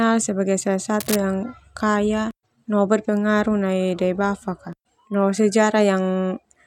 sebagai salah satu yang kaya no berpengaruh nai dae bafak no sejarah yang